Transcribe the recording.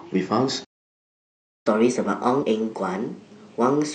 We found stories about Ong Eng Guan Wang